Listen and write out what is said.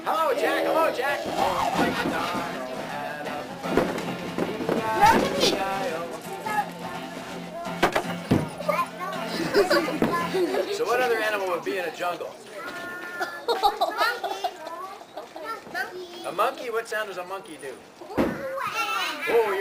Hello, Jack. Hello, Jack. Oh my God. to me. so what other animal would be in a jungle? a monkey? What sound does a monkey do? Oh,